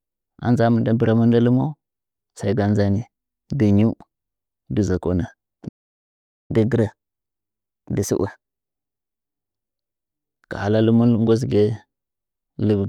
A nzaa mɨndɚ bɨrɚmɚ ndɨ lɨmo sai ga nzani dɨ zɚkonɚ dɨgɚrɚ dɨsɨo kahala lɨmon nggosgɨye lɨbgɨye